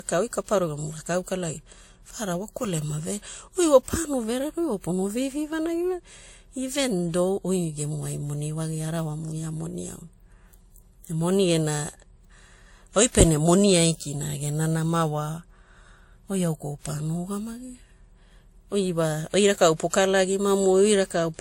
kapamu rugamu rakau kalagina vara vokolema veaira oi wa pano verere oi wa pono vivi vanagivanagi iven dou oi gemuai moni wagia arawamu ia moni auna. Moni gena, oi pene moni aikina gena nama wa oi au kwaua pana ugamagia oi wa oi rakau pokala gimamu, oi rakau